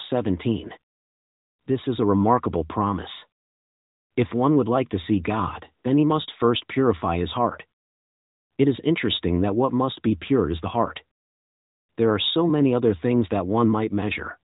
17. This is a remarkable promise. If one would like to see God, then he must first purify his heart it is interesting that what must be pure is the heart. There are so many other things that one might measure.